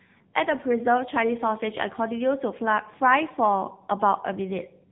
add the preserved Chinese sausage and continue to fly fry for about a minute